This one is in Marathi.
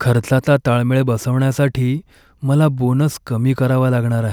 खर्चाचा ताळमेळ बसवण्यासाठी मला बोनस कमी करावा लागणार